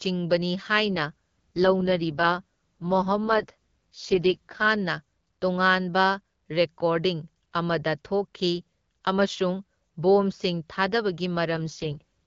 ꯂꯨꯆꯤꯡꯕꯅꯤ ꯍꯥꯢꯅ ꯂꯧꯅꯔꯤꯕ ꯃꯣꯍꯝꯃꯗ ꯁꯤꯗꯤꯛ ꯈꯥꯟꯅ ꯇꯣꯉꯥꯟꯕ ꯔꯦꯀꯣꯔꯗꯤꯡ ꯑꯃꯗ ꯊꯣꯛꯈꯤ ꯑꯃꯁꯨꯡ ꯕꯣꯝꯁꯤꯡ ꯊꯥꯗꯕꯒꯤ ꯃꯔꯝꯁꯤꯡ